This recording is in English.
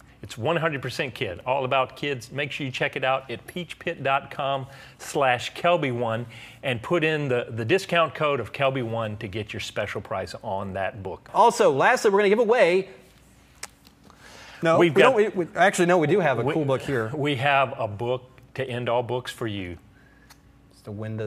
It's 100% kid, all about kids. Make sure you check it out at peachpit.com slash KelbyOne and put in the, the discount code of KelbyOne to get your special price on that book. Also, lastly, we're going to give away no, we've we got, we, we, actually, no, we do have a cool book here. We have a book to end all books for you. It's the Windows